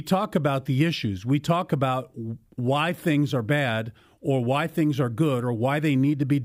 talk about the issues. We talk about why things are bad or why things are good or why they need to be